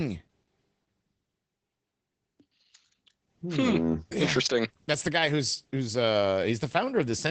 Hmm. hmm. Yeah. Interesting. That's the guy who's who's uh he's the founder of the Center